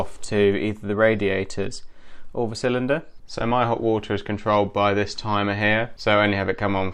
off to either the radiators over cylinder. So my hot water is controlled by this timer here. So I only have it come on